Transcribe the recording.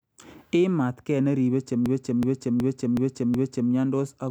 Imat key neripe chemyontos